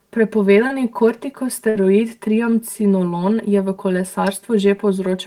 Prepovedani kortikosteroid triamcinolon je v kolesarstvu že povzročal